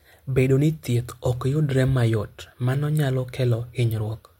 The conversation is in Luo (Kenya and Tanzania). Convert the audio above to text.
Bedo ni thieth ok yudre mayot, mano nyalo kelo hinyruok.